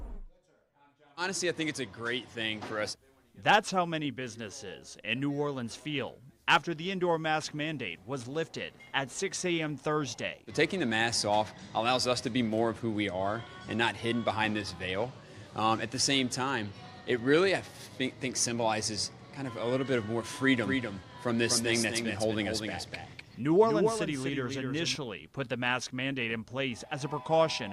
Honestly, I think it's a great thing for us. That's how many businesses in New Orleans feel after the indoor mask mandate was lifted at 6 a.m. Thursday. taking the masks off allows us to be more of who we are and not hidden behind this veil. Um, at the same time, it really, I think, think symbolizes kind of a little bit of more freedom from this thing that's been holding us back. New Orleans city leaders initially put the mask mandate in place as a precaution